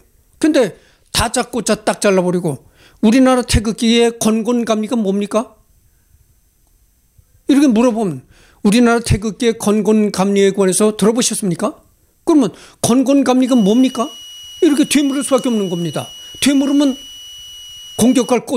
근데 다짜고짜 딱 잘라버리고 우리나라 태극기의 건곤감리가 뭡니까? 이렇게 물어보면 우리나라 태극기의 건곤감리에 관해서 들어보셨습니까? 그러면 건곤감리가 뭡니까? 이렇게 되물을 수밖에 없는 겁니다. 되물으면 공격할